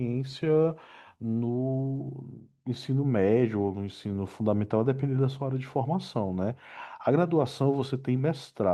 experiência no ensino médio ou no ensino fundamental, a depender da sua área de formação, né? A graduação você tem mestrado.